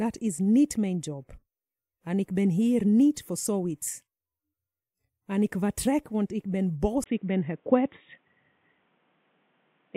Dat is niet mijn job. En ik ben hier niet voor zoiets. En ik vertrek, want ik ben boos, ik ben gekwetst.